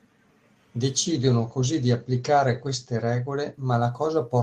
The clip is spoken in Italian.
Decidono così di applicare queste regole ma la cosa